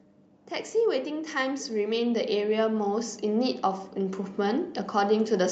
taxi waiting times remained the area most in need of improvement according to the